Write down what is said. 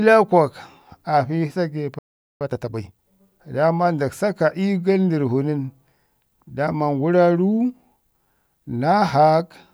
Tiilakok aa pi aa pi saka ii patatu bai, daama ndak saka ii gandərrvu nən daama nguraru, naa